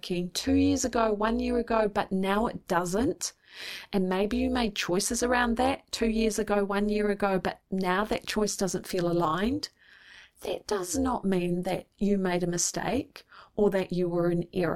working two years ago, one year ago, but now it doesn't, and maybe you made choices around that two years ago, one year ago, but now that choice doesn't feel aligned. That does not mean that you made a mistake or that you were in error